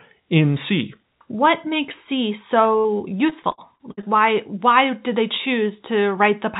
in C. What makes C so useful? Like why why did they choose to write the